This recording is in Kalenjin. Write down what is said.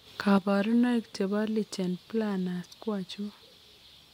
Kabarunaik chebo lichen planus ko achon ?